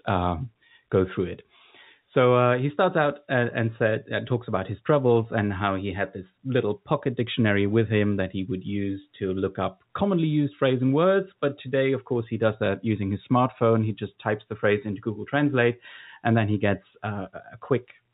um, go through it. So uh, he starts out and said uh, talks about his travels and how he had this little pocket dictionary with him that he would use to look up commonly used phrase and words. But today, of course, he does that using his smartphone. He just types the phrase into Google Translate, and then he gets uh, a quick